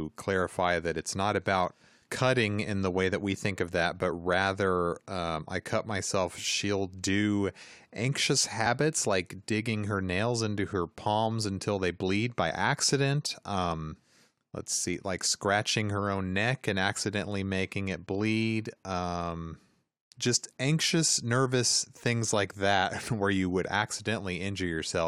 clarify that it's not about cutting in the way that we think of that, but rather um, I cut myself. She'll do anxious habits like digging her nails into her palms until they bleed by accident. Um, let's see, like scratching her own neck and accidentally making it bleed. Um, just anxious, nervous things like that, where you would accidentally injure yourself.